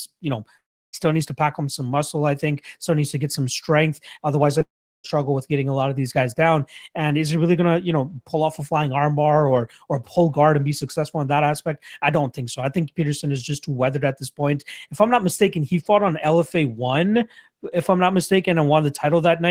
you know still needs to pack on some muscle. I think still needs to get some strength. Otherwise, I struggle with getting a lot of these guys down. And is he really going to you know pull off a flying armbar or or pull guard and be successful in that aspect? I don't think so. I think Peterson is just too weathered at this point. If I'm not mistaken, he fought on LFA one, if I'm not mistaken, and won the title that